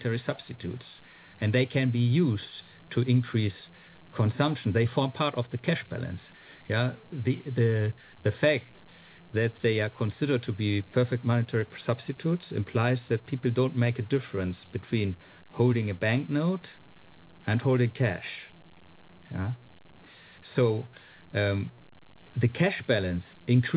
substitutes and they can be used to increase consumption. They form part of the cash balance. Yeah, the, the, the fact that they are considered to be perfect monetary substitutes implies that people don't make a difference between holding a banknote and holding cash. Yeah. So um, the cash balance